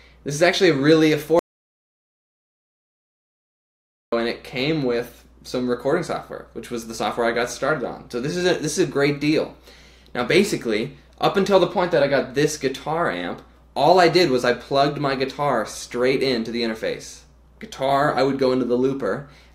This is actually really affordable, and it came with some recording software, which was the software I got started on. So this is a, this is a great deal. Now basically, up until the point that I got this guitar amp, all I did was I plugged my guitar straight into the interface. Guitar, I would go into the looper,